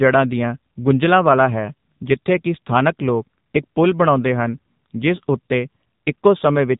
ਜੜ੍ਹਾਂ ਦੀਆਂ ਗੁੰਝਲਾਂ ਵਾਲਾ ਹੈ, ਜਿੱਥੇ ਕਿ ਸਥਾਨਕ ਲੋਕ ਇਕ ਪੁਲ਼ ਬਣਾਉਂਦੇ ਹਨ ਜਿਸ ਉੱਤੇ ਇਕੋ ਸਮੇਂ ਵਿੱਚ